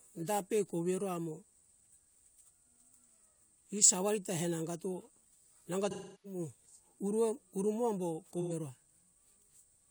dape kowero amo e sawari ta henangato nangota urumu uruo urumu ambo kowero